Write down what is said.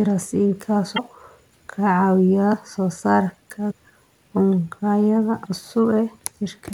jira zinc, kaas oo ka caawiya soo saarista unugyada cusub ee jirka.